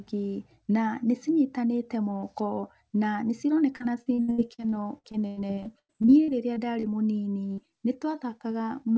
na nĩ cinyitanĩte moko na nĩ cironekana cina gĩkeno kĩnene. Niĩ rĩrĩa ndarĩ mũnini nĩ twathakaga